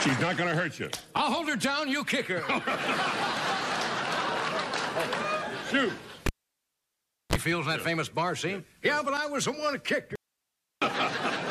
She's not gonna hurt you. I'll hold her down, you kick her. Shoot. Fields in that yeah. famous bar scene? Yeah, but I was the one who kicked her.